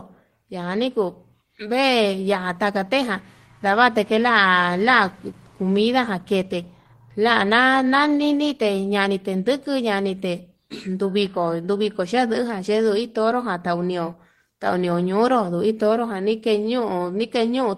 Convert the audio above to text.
yanikuu vee nakatejan, ndavate kela comida nakete lana nalinite ñanite nduku ñanite nduviko nduviko xhia nduu jan xhei toro jan taunio tauño nonro no hi torojan hike ñoo nike ñoo,